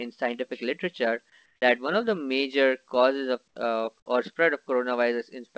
in scientific literature that one of the major causes of uh, or spread of coronavirus